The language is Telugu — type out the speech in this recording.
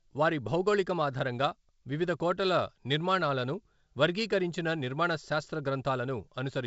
వారి భౌగోళికం ఆధారంగా వివిధ కోటల నిర్మాణాలను వర్గీకరించిన నిర్మాణ శాస్త్ర గ్రంథాలను అనుసరించారు.